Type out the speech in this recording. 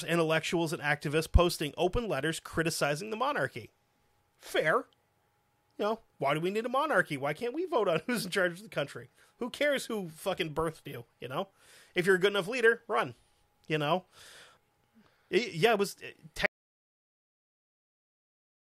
intellectuals, and activists posting open letters criticizing the monarchy. Fair. You know, why do we need a monarchy? Why can't we vote on who's in charge of the country? Who cares who fucking birthed you, you know? if you're a good enough leader, run. You know, it, yeah, it was it, technically